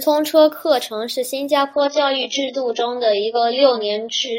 通车课程是新加坡教育制度中的一个六年制